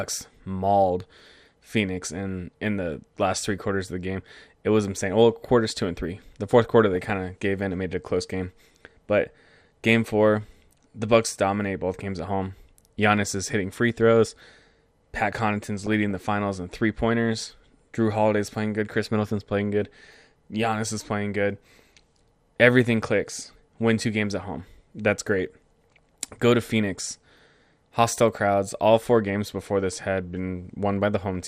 Bucks mauled Phoenix in in the last three quarters of the game. It was insane. Well, quarters two and three. The fourth quarter they kind of gave in and made it a close game, but game four, the Bucks dominate both games at home. Giannis is hitting free throws. Pat Connaughton's leading the finals in three pointers. Jrue Holiday's playing good. Khris Middleton's playing good. Giannis is playing good. Everything clicks. Win two games at home. That's great. Go to Phoenix. Hostile crowds. All four games before this had been won by the home